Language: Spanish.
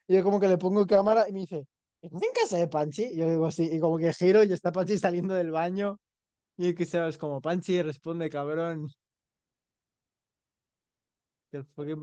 Y yo como que le pongo cámara y me dice, ¿estás en casa de Panchi? Y yo le digo, sí, y como que giro y está Panchi saliendo del baño y el que Sebas como, Panchi, responde, cabrón. Que El fucking